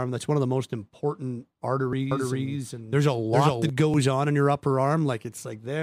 arm, that's one of the most important arteries. And there's a lot that goes on in your upper arm. Like it's like